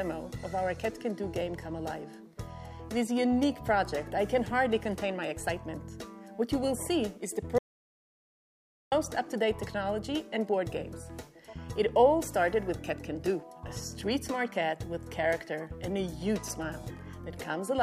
demo of our Cat Can Do game Come Alive. It is a unique project, I can hardly contain my excitement. What you will see is the perfect most up-to-date technology and board games. It all started with Cat Can Do, a street smart cat with character and a huge smile that comes